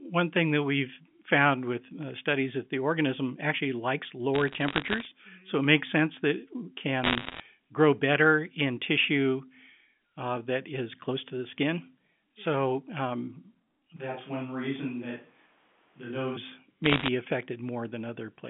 one thing that we've found with uh, studies that the organism actually likes lower temperatures. Mm-hmm. So it makes sense that it can grow better in tissue uh, that is close to the skin. So um, that's one reason that the nose may be affected more than other